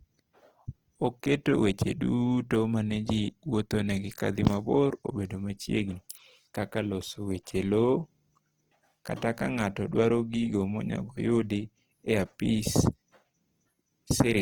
Oketo weche duto mane jii wuotho ne gi kadhi mabor obedo machiegni kakak loso weche lowo, kata ka ng'ato dwaro gigo monego oyudi e apis